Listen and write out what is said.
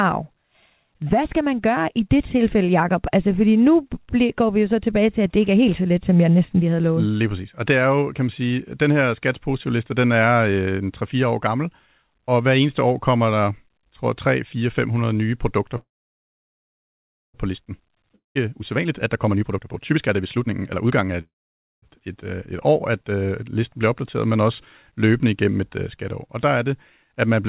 krav. Hvad skal man gøre i det tilfælde, Jakob? Altså, fordi nu går vi jo så tilbage til, at det ikke er helt så let, som jeg næsten lige havde lovet. Lige præcis. Og det er jo, kan man sige, den her skatspositivliste, den er øh, 3-4 år gammel, og hver eneste år kommer der, tror 3, 4, 500 nye produkter på listen. ikke usædvanligt, at der kommer nye produkter på. Typisk er det ved slutningen eller udgangen af et, et, øh, et år, at øh, listen bliver opdateret, men også løbende igennem et øh, skatteår. Og der er det, at man bliver